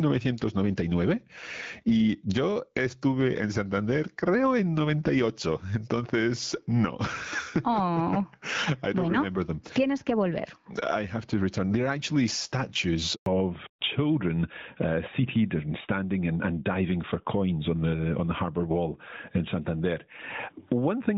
1999 y yo estuve en Santander, creo, en 98. Entonces, no. Oh. I don't bueno, remember them. Tienes que volver. I have to return. They're actually statues of children uh, seated and standing and, and diving for coins on the on the harbor wall in Santander. One thing